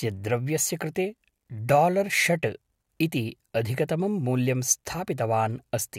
द्रव्यस्य कृते डालर् षड् इति अधिकतमं मूल्यं स्थापितवान् अस्ति।